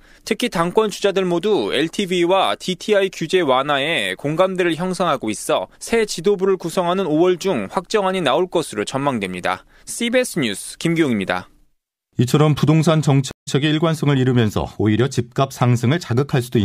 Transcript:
특히 당권 주자들 모두 LTV와 DTI 규제 완화에 공감대를 형성하고 있어 새 지도부를 구성하는 5월 중 확정안이 나올 것으로 전망됩니다. CBS 뉴스 김기웅입니다. 이처럼 부동산 정책의 일관성을 잃으면서 오히려 집값 상승을 자극할 수도